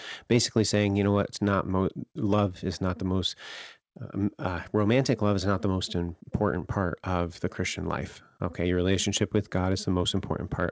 basically saying, you know what, it's not mo- love is not the most um, uh, romantic love is not the most important part of the Christian life. Okay, your relationship with God is the most important part